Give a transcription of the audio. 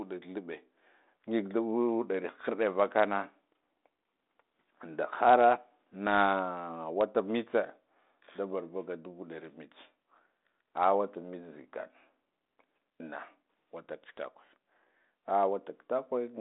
dari thabbe ngig duba dori khakardin nvakana anda hara anna wata mitse da barbaga duba dire mitse, a wata mitse zikan anna wata kitakwe ah wata kitakwe